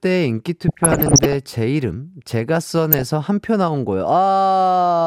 때 인기 투표하는데 제 이름, 제가 써내서 한 표 나온 거예요. 아!